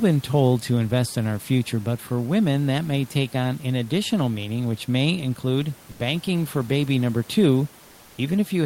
been told to invest in our future, but for women, that may take on an additional meaning, which may include banking for baby number two, even if you